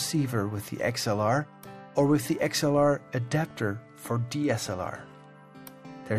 receiver with the XLR or with the XLR adapter for DSLR. There's